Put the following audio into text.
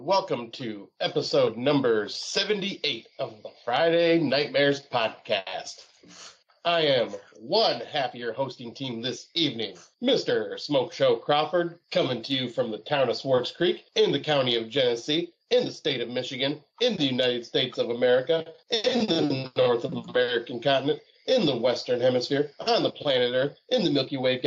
welcome to episode number 78 of the Friday Nightmares Podcast. I am one half of your hosting team this evening, Mr. Smoke Show Crawford, coming to you from the town of Swartz Creek in the county of Genesee, in the state of Michigan, in the United States of America, in the North American continent, in the Western Hemisphere, on the planet Earth, in the Milky Way